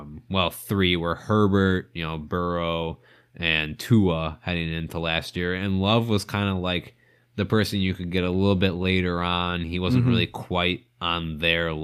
well, three were Herbert, you know, Burrow, and Tua heading into last year. And Love was kind of like the person you could get a little bit later on. He wasn't mm-hmm. really quite on their